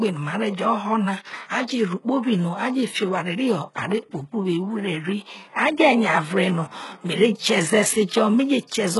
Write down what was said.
nọ ma reje ho na, maje ru kpobino aje fiho ewhare riho arekpo obo whe ewureri aje ye ureno mere theze esejọ meje meze